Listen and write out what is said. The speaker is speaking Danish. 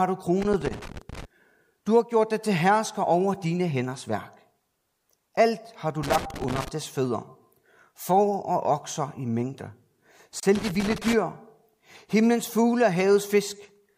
har du kronet det. Du har gjort det til hersker over dine hænders værk. Alt har du lagt under dets fødder. For og okser i mængder. Selv de vilde dyr, himlens fugle og havets fisk,